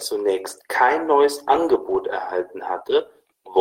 zunächst kein neues Angebot erhalten hatte,